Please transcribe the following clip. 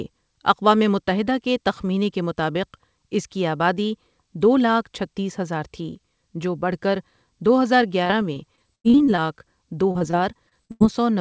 اقوام متحدہ کے تخمینے کے مطابق اس کی آبادی دو لاکھ چھتیس ہزار تھی، جو بڑھ کر دو ہزار گیارہ میں تین لاکھ دو ہزار نو سو